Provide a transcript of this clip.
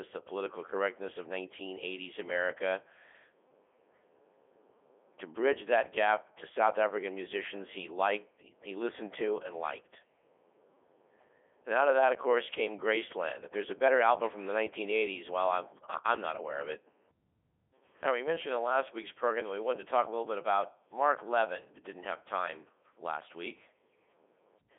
the political correctness of 1980s America. To bridge that gap to South African musicians he liked, he listened to, and liked. And out of that, of course, came Graceland. If there's a better album from the 1980s, well, I'm, I'm not aware of it. Now, we mentioned in last week's program that we wanted to talk a little bit about Mark Levin, but didn't have time last week.